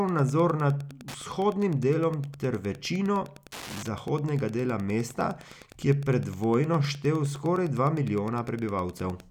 nadzor nad vzhodnim delom ter večino zahodnega dela mesta, ki je pred vojno štel skoraj dva milijona prebivalcev.